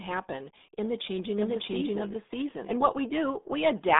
happen in the changing of the seasons. And what we do, we adapt